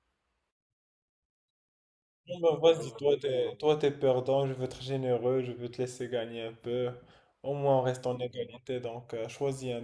Non, ben, vas-y, toi t'es, toi t'es perdant, je veux être généreux, je veux te laisser gagner un peu. Au moins on reste en égalité, donc euh, choisis un